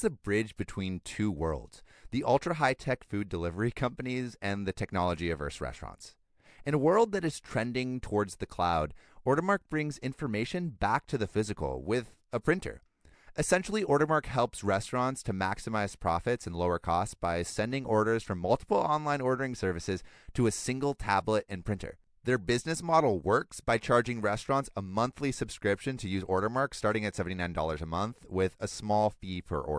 a bridge between two worlds the ultra high tech food delivery companies and the technology averse restaurants. In a world that is trending towards the cloud, Ordermark brings information back to the physical with a printer. Essentially, Ordermark helps restaurants to maximize profits and lower costs by sending orders from multiple online ordering services to a single tablet and printer. Their business model works by charging restaurants a monthly subscription to use OrderMark, starting at $79 a month with a small fee per